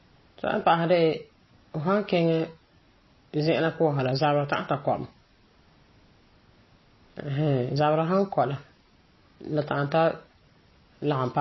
Sɛla n pa'asɛ de'e fu san kiŋɛ zi'an la puan sa la, zaberɛ ta'am ta kɔ mɛ. Ɛɛn hɛɛn. Zaberɛ san ta kɔ, la ta'am ta lagum